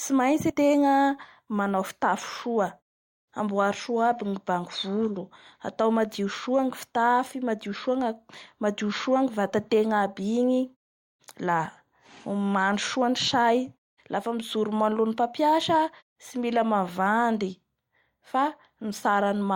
tsy maintsy ategna manao fitafy soa, amboary soa aby ny bango volo, atao madio soa ny fitafy, madio soa ny ank-madio soa ny vatategna aby igny la omany soa ny say, afa mijoro manoloana ny mpampiasa tsy mila mavandy fa mitsara ny